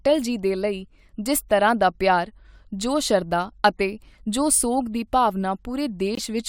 ਅਟਲ ਜੀ ਦੇ ਲਈ ਜਿਸ ਤਰ੍ਹਾਂ ਦਾ ਪਿਆਰ, ਜੋ ਸ਼ਰਧਾ ਅਤੇ ਜੋ ਸੋਗ ਦੀ ਭਾਵਨਾਂ ਪੂਰੇ ਦੇਸ਼ ਵਿੱਚ